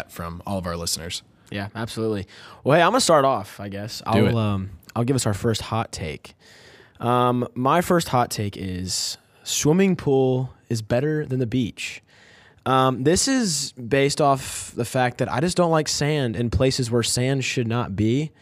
from all of our listeners. Yeah, absolutely. Well, hey, I'm gonna start off. I guess I'll it. um I'll give us our first hot take. Um, my first hot take is swimming pool is better than the beach. Um, this is based off the fact that I just don't like sand in places where sand should not be.